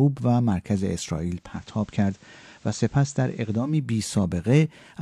و مرکز اسرائیل پرتاب کرد و سپس در اقدامی بی سابقه